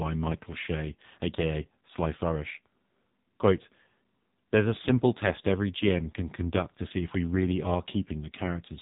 by Michael Shea, aka Sly Flourish. Quote, There's a simple test every GM can conduct to see if we really are keeping the characters